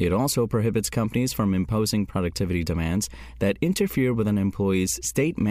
It also prohibits companies from imposing productivity demands that interfere with an employee's state